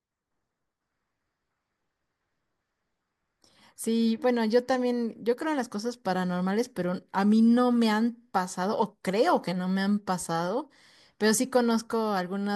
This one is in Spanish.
Sí, bueno, yo también, yo creo en las cosas paranormales, pero a mí no me han pasado, o creo que no me han pasado, pero sí conozco algunas